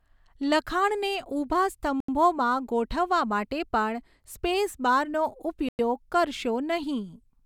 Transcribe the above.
લખાણને ઊભા સ્તંભોમાં ગોઠવવા માટે પણ સ્પેસબારનો ઉપયોગ કરશો નહિ.